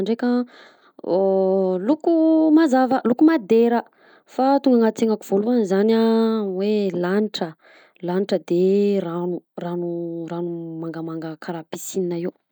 ndreka loko mazava loko madera fa tonga agnaty sainako voalohany zany hoe lanitra, lanitra de hoe ragno rano rano mangamanga karaha piscine io.